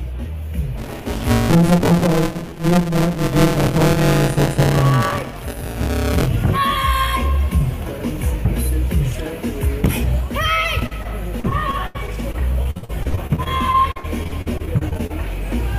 Na zawodach jedna i druga forma jest oceniana.